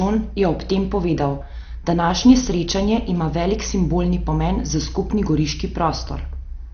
je ob tem povedal: "Današnje srečanje ima velik simbolni pomen za skupni goriški prostor.